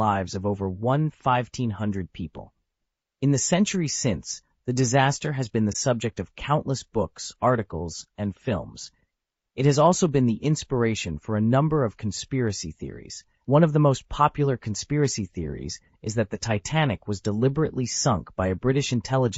lives of over 1,500 people. In the century since, the disaster has been the subject of countless books, articles, and films. It has also been the inspiration for a number of conspiracy theories, one of the most popular conspiracy theories is that the Titanic was deliberately sunk by a British intelligence